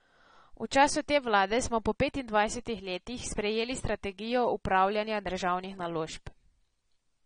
V času te vlade smo po petindvajsetih letih sprejeli strategijo upravljanja državnih naložb.